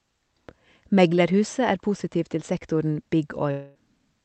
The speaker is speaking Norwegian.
Meglerhuset er positiv til sektoren "Big oil".